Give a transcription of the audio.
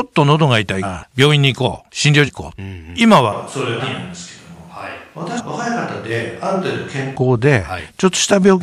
っと喉が痛いら病院に行こう、診療行こう。うん今はそれはりなんですけども、はい、私若い方である程度健康でで、ちょっとした病